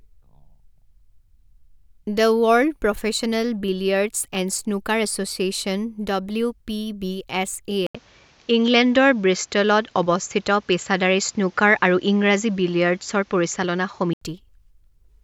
The world professional billiards and snooker association W P B S এয়ে ইংলেণ্ডৰ ব্ৰিষ্টলত অৱস্থিত পেচাদাৰী স্নুকাৰ আৰু ইংৰাজী বিলিয়াৰ্ডছৰ পৰিচালনা সমিতি।